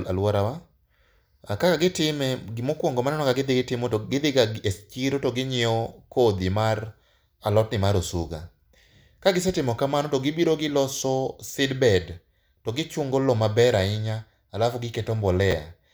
alworawa ,ka gitime, gimokwongo manenoga gidhi gitimo to gidhiga e chiro to ginyiewo kodhi mar alotni mar osuga. Kagisetimo kamano togibiro togiloso seedbed, to gi chungo lowo maber ahinya, alafu giketo mbolea,